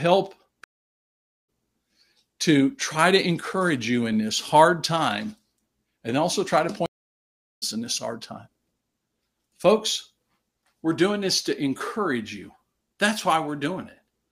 help to try to encourage you in this hard time, and also try to point in this hard time. Folks, we're doing this to encourage you. That's why we're doing it.